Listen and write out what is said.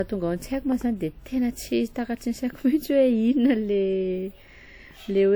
tonga ao an-tsaiko ma zany de tena tsy takatsy ny saiko mihitsy hoe inona le le